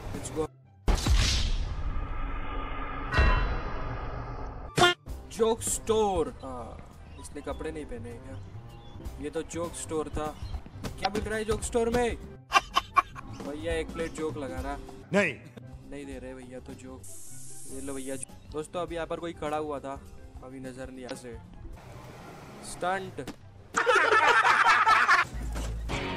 joke store हाँ इसने कपड़े नहीं पहने क्या ये तो जोक स्टोर था मिल रहा है जोक स्टोर में भैया एक प्लेट जोक लगा रहा नहीं नहीं दे रहे भैया तो जोक ये लो भैया दोस्तों अभी यहाँ पर कोई खड़ा हुआ था अभी नजर नहीं कहाँ से स्टंट